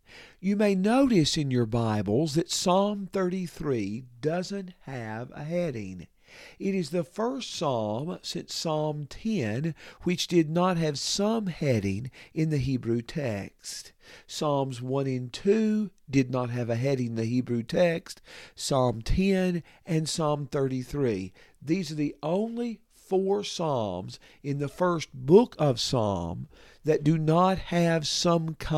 You may notice in your Bibles that Psalm 33 doesn't have a heading. It is the first psalm since Psalm 10 which did not have some heading in the Hebrew text. Psalms 1 and 2 did not have a heading in the Hebrew text. Psalm 10 and Psalm 33. These are the only four psalms in the first book of Psalm that do not have some